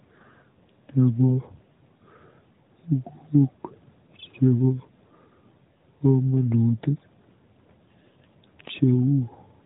nebo tuguk chebo komonut cheu